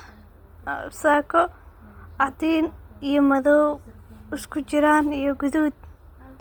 sakoo cadin iyo madow, gadud